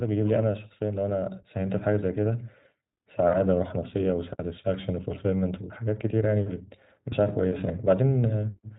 بيجيب لي انا شخصيا لو انا ساهمت في حاجة زي كده سعادة وراحة نفسية وساتسفاكشن وفولفيلمنت وحاجات كتير يعني بت- مشاعر كويسة يعني بعدين